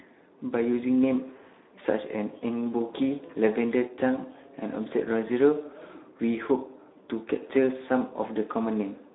By using Names such as Eng Boh Kee Lavender Chang and Osbert Rozario We Hope to capture Some of The Common Names